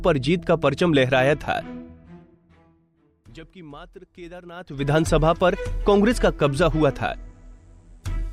पर जीत का परचम लहराया था जबकि मात्र केदारनाथ विधानसभा पर कांग्रेस का कब्जा हुआ था